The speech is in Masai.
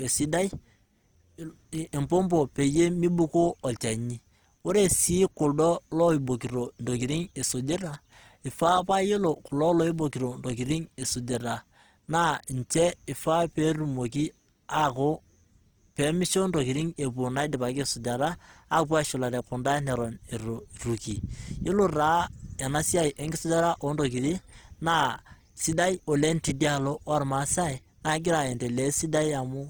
esiadi empompo peyie meibukoo olchani ,ore sii kuldo loibokitio intokiting isujita naa ifaa pee misho ntokiting epuo naidipaki aisuja apuo atumore kunda naidipaki aisuja .yiolo taa ena siai enkisujata oontokiting naa sidai oleng teidialo ormaasai naa kegira aendelea esiadi.